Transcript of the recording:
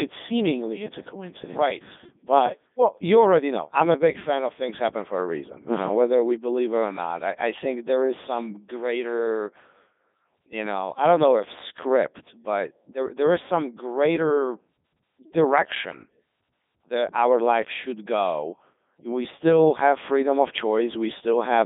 seemingly it's a coincidence, right? But well, you already know. I'm a big fan of things happen for a reason, you uh-huh. know, whether we believe it or not. I, I think there is some greater, you know, I don't know if script, but there there is some greater direction that our life should go. We still have freedom of choice. We still have